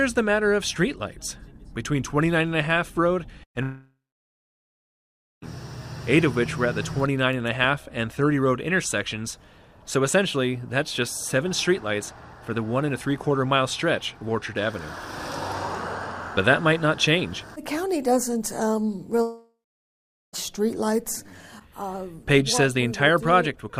there's the matter of streetlights. Between 29 and a half road and eight of which were at the 29 and a half and 30 road intersections so essentially, that's just seven streetlights for the one and a three quarter mile stretch of Orchard Avenue. But that might not change. The county doesn't um, really streetlights. Uh, Page says the entire project will